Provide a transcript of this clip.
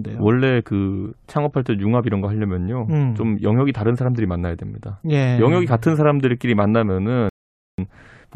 원래 그 창업할 때 융합 이런 거 하려면요. 음. 좀 영역이 다른 사람들이 만나야 됩니다. 예. 영역이 같은 사람들끼리 만나면은